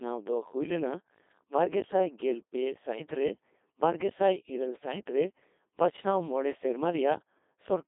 ᱵᱟᱪᱷᱱᱟᱣᱫᱚ ᱦᱳᱭ ᱞᱮᱱᱟ ᱵᱟᱨᱜᱮᱥᱟᱭ ᱜᱮᱞ ᱯᱮ ᱥᱟᱹᱦᱤᱛᱨᱮ, ᱵᱟᱨᱜᱮᱥᱟᱭ ᱤᱨᱟᱹᱞ ᱥᱟᱹᱦᱤᱛᱨᱮ ᱵᱟᱪᱷᱱᱟᱣ ᱢᱚᱬᱮ ᱥᱮᱨᱢᱟ ᱨᱮᱭᱟᱜ ᱥᱚᱨᱠᱟᱨ